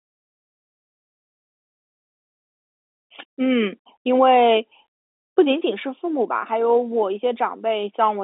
嗯，因为不仅仅是父母吧，还有我一些长辈，像我